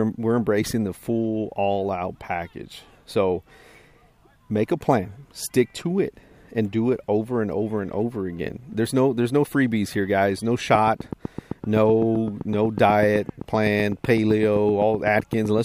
we're embracing the full all-out package. So make a plan, stick to it, and do it over and over and over again. There's no there's no freebies here, guys. No shot, no no diet plan, paleo, all Atkins. Unless